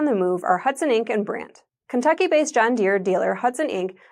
the move are Hudson Inc. and Brandt. Kentucky based John Deere dealer Hudson Inc.